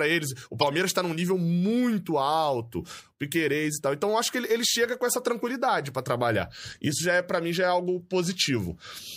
eles. O Palmeiras tá num nível muito alto. Piquerez e tal. Então, eu acho que ele, ele chega com essa tranquilidade para trabalhar. Isso já é, para mim, já é algo positivo.